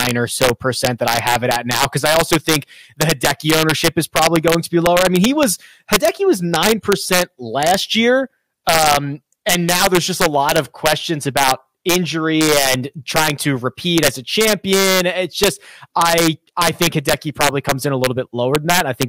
or so percent that I have it at now, because I also think the Hideki ownership is probably going to be lower. I mean, he was Hideki was nine percent last year, um, and now there's just a lot of questions about injury and trying to repeat as a champion. It's just I I think Hideki probably comes in a little bit lower than that. I think